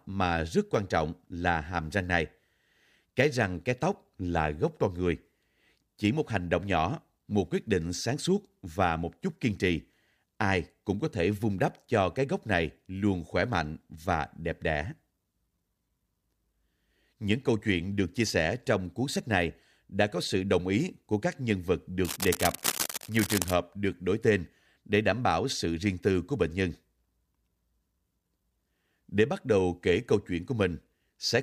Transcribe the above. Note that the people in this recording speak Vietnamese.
mà rất quan trọng là hàm răng này cái răng cái tóc là gốc con người chỉ một hành động nhỏ một quyết định sáng suốt và một chút kiên trì ai cũng có thể vun đắp cho cái gốc này luôn khỏe mạnh và đẹp đẽ. Những câu chuyện được chia sẻ trong cuốn sách này đã có sự đồng ý của các nhân vật được đề cập. Nhiều trường hợp được đổi tên để đảm bảo sự riêng tư của bệnh nhân. Để bắt đầu kể câu chuyện của mình, sẽ